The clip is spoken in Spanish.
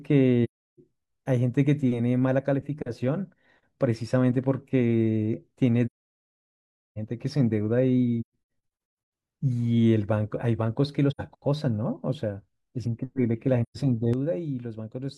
que, hay gente que tiene mala calificación precisamente porque tiene gente que se endeuda y el banco, hay bancos que los acosan, ¿no? O sea, es increíble que la gente se endeuda y los bancos los